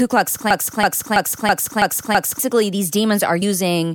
klux klan basically these demons are using